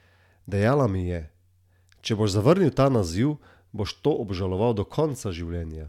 Dejala mi je: 'Če boš zavrnil ta naziv, boš to obžaloval do konca življenja.